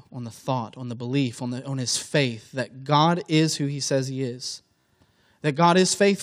on the thought, on the belief, on, the, on his faith that God is who he says he is, that God is faithful.